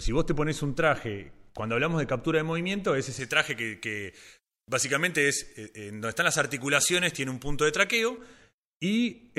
si vos te pones un traje, cuando hablamos de captura de movimiento, es ese traje que, básicamente es eh, eh, donde están las articulaciones, tiene un punto de traqueo. Y